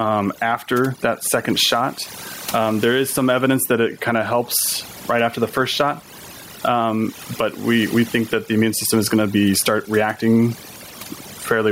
um, after that second shot. Um, there is some evidence that it kind of helps right after the first shot, um, but we we think that the immune system is going to be start reacting fairly